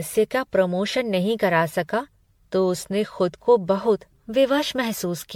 का प्रमोशन नहीं करा सका तो उसने खुद को बहुत विवश महसूस